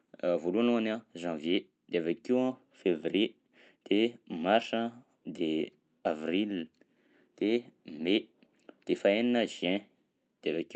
voalohany alongany a janvier de avy akeo a février de marsa de avril de may de fahaenina juin de avy akeo